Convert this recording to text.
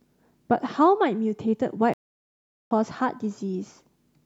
but how might mutated white cause heart disease